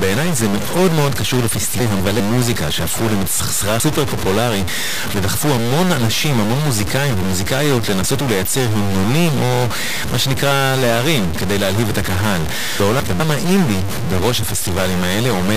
ובעיניי זה מאוד מאוד קשור לפסטיבלי המוזיקה, שהפכו למצרך סופר פופולרי, ודחפו המון אנשים, המון מוזיקאים ומוזיקאיות לנסות ולייצר המנונים, או מה שנקרא להרים, כדי להלהיב את הקהל. ובעולם האינדי, בראש הפסטיבלים האלה עומד